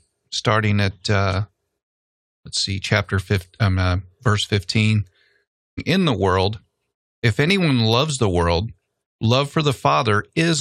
starting at, uh, let's see, chapter 15, um, uh, verse 15. in the world. If anyone loves the world, love for the Father is